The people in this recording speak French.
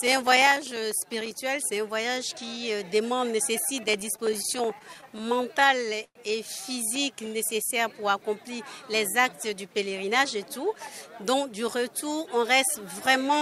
c'est un voyage euh, spirituel, c'est un voyage qui euh, demande, nécessite des dispositions mentales et physiques nécessaires pour accomplir les actes du pèlerinage et tout. Donc du retour, on reste vraiment